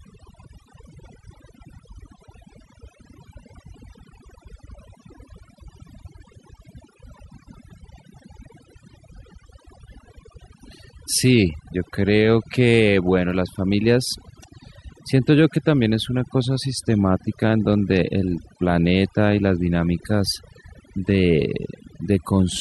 sí, yo creo que, bueno, las familias. Siento yo que también es una cosa sistemática en donde el planeta y las dinámicas de, de consumo